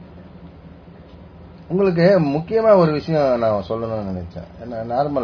உங்களுக்கு முக்கியமாக ஒரு விஷயம் நான் சொல்லணும்னு நினச்சேன் என்ன நார்மலாக